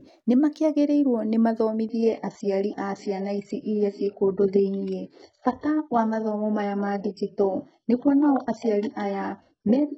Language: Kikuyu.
nĩ makĩagĩrĩirwo mathomithie aciari a ciana ici irĩa cĩ kũndũ thĩinie bata wa mathomo maya ma ndijito nĩgũo nao aciari aya